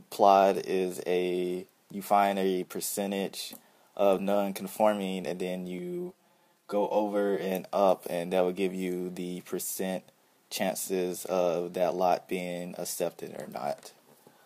plot is a you find a percentage of non-conforming and then you go over and up and that will give you the percent chances of that lot being accepted or not.